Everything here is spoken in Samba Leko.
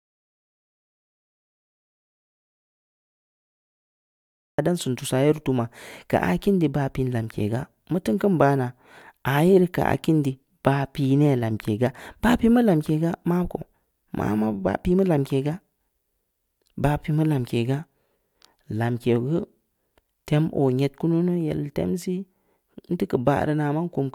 dan seun tuusaa ye rii tuuma, keu aah kiin dii baah piin lamke gaa, mu teun keun baa naa, aah ye rii keu aah kiin dii, baah pii neh lamke gaa, baah pii mu lamke gaa, maa ko, mah-mah baah pii mu lamke gaa, haah pii mu lamke gaa, lamke geu, tem oo nyed kunu, neh oo yellnm tem sii, nteu keu baah rii na mah nkum